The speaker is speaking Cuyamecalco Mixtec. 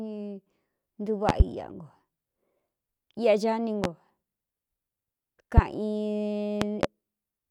ntúváꞌa iꞌa no iꞌa xáni no kaꞌaníñu